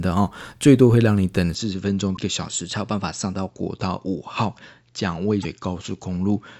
的哦。最多会让你等四十分钟个小时，才有办法上到国道五号，讲渭水高速公路。